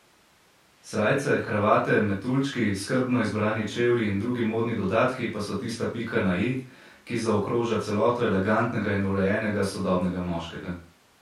Srajce, kravate, metuljčki, skrbno izbrani čevlji in drugi modni dodatki pa so tista pika na i, ki zaokroža celoto elegantnega in urejenega sodobnega moškega.